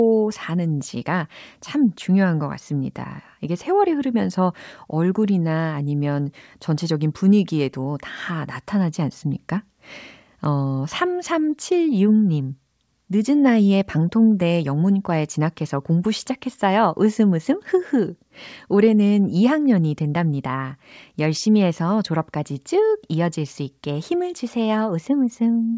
사는지가 참 중요한 것 같습니다. 이게 세월이 흐르면서 얼굴이나 아니면 전체적인 분위기에도 다 나타나지 않습니까? 어, 3376님. 늦은 나이에 방통대 영문과에 진학해서 공부 시작했어요. 웃음 웃음 흐흐. 올해는 2학년이 된답니다. 열심히 해서 졸업까지 쭉 이어질 수 있게 힘을 주세요. 웃음 웃음.